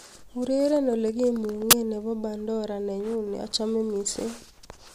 ureren olegimung'en nepo pandora nenyun neochome missing